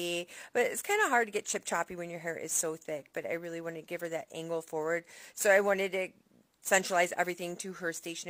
But it's kind of hard to get chip choppy when your hair is so thick. But I really wanted to give her that angle forward. So I wanted to centralize everything to her stationary